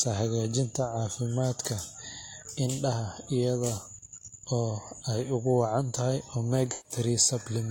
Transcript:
hagaajinta caafimaadka indhaha iyada oo ay ugu wacan tahay omega-3 supplements.